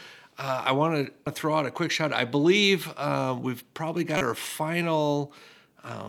uh, I want to want to throw out a quick shout. I believe uh, we've probably got our final